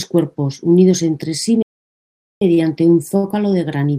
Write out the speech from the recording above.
cuerpos, unidos entre sí mediante un zócalo de granito.